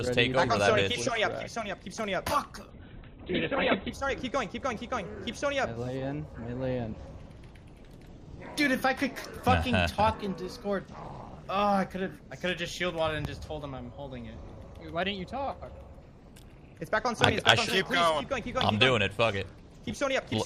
just ready. take Back over that Sony, bitch. Keep Sony up, keep Sony up, keep Sony up. Fuck! Dude, keep Sony up, could... keep Sony up, keep going, keep going, keep going. Keep Sony up. Melee in, melee in. Dude, if I could fucking talk in Discord. Oh, I could have I could have just shield walled and just told him I'm holding it. why didn't you talk? It's back on Sony. I, it's back I on should... Sony. Keep, Please, going. keep going. Keep going. I'm keep doing it. Fuck it. Keep Sony up. Keep